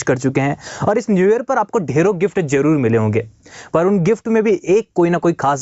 कर चुके हैं और इस न्यू ईयर पर आपको ढेरों गिफ्ट जरूर मिले होंगे पर उन गिफ्ट में भी एक कोई ना कोई खास